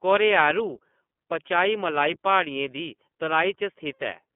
कोरैयारू पचाईमलाई प्हाड़ियें दी तराई च स्थित ऐ।